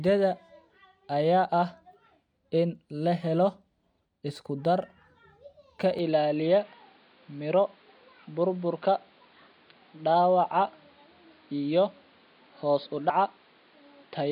ayaa ah in la helo isku dar ka ilaaliya miro burburka, dawaca iyo hoos udaca